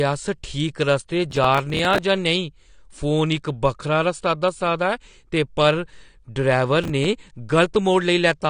अस ठीक रस्ते पर जा 'रने आं जां नेईं। फोन इक बक्खरा रस्ता दस्सा दा ऐ पर ड्राइवरै ने गलत मोड़ लेई लैता।